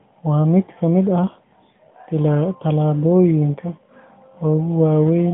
waa mid ka mid ah tallaabooyinka ugu waaweyn